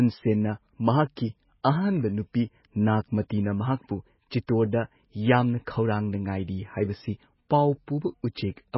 ꯁꯦꯟꯅ ꯃꯍꯥꯛꯀꯤ ꯑꯍꯥꯟꯕ ꯅꯨꯄꯤ ꯅꯥꯒꯃꯇꯤꯅ ꯃꯍꯥꯛꯄꯨ ꯆꯤꯠꯇꯣꯔꯗ ꯌꯥꯝꯅ ꯈꯧꯔꯥꯡꯅ ꯉꯥꯏꯔꯤ ꯍꯥꯏꯕꯁꯤ ꯄꯥꯎ ꯄꯨꯕ ꯎꯆꯦꯛ